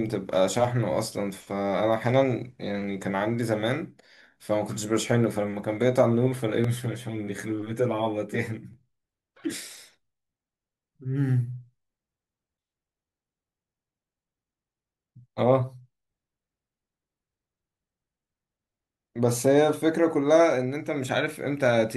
تبقى شحنه اصلا فانا احيانا يعني كان عندي زمان فما كنتش بشحنه فلما كان بيقطع النور فلاقيه مش مشحون يخرب بيت العبط يعني مم. اه بس هي الفكرة كلها ان انت مش عارف امتى هتيجي